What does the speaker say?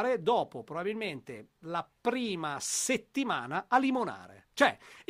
dopo probabilmente la prima settimana a limonare. Cioè,